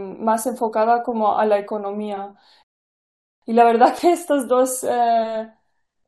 más enfocada como a la economía. Y la verdad que estos dos... eh,